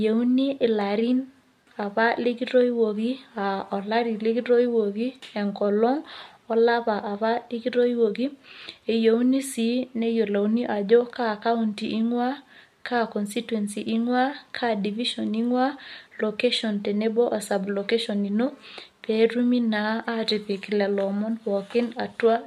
iyeuni ilaarin apaa likitoipoki , olarin likitoipoki , enkolong olapa apaa likitoipoki . Keyeuni sii niyolouni kaa county inguaa , kaa constituency inguaa , kaa division inguaa , location tenebo oo sub location ino ,peeitumi naa aatipik ina loomon pookin atua